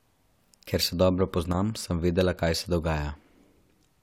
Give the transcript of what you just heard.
Ker se dobro poznam, sem vedela, kaj se dogaja.